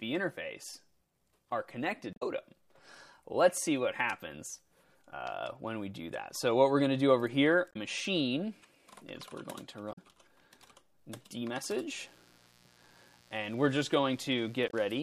interface are connected modem. Let's see what happens uh, when we do that. So what we're going to do over here machine is we're going to run dmesg and we're just going to get ready